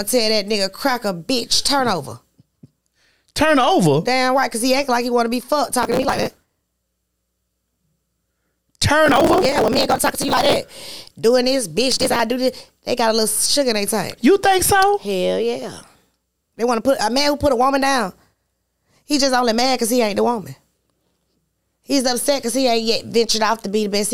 gonna tell that nigga cracker, bitch, turn over. Turn over. Damn right, cause he act like he want to be fucked talking to me like that. Turn over. Yeah, when men go to talking to you like that, doing this, bitch, this, I do this. They got a little sugar in their tank. You think so? Hell yeah. They want to put a man who put a woman down. He just only mad cause he ain't the woman. He's upset because he ain't yet ventured off to be the best he